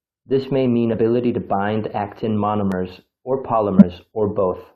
This may mean ability to bind actin monomers, or polymers, or both.